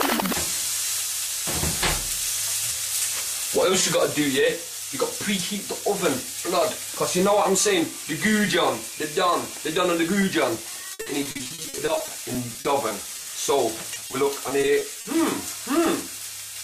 What else you gotta do, yeah? You gotta preheat the oven, blood. Cause you know what I'm saying? The goujon, they're done, They're done on the goujon, they need to be heated up in the oven. So we look and here, hmm, hmm.